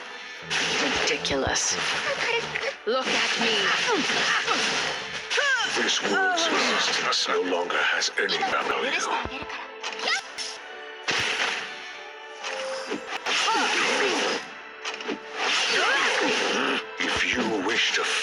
Ridiculous. Look at me. This world's existence no longer has any value. If you wish to fight